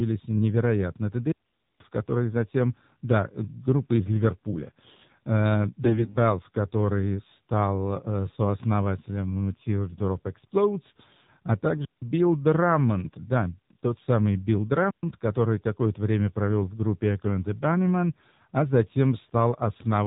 невероятно. Это Дэвид который затем... Да, группа из Ливерпуля. Э, Дэвид Белф, который стал э, сооснователем Drop Explodes, а также Билл Драмонд, да, тот самый Билл Драмонд, который какое-то время провел в группе Echo and the Bunnymen, а затем стал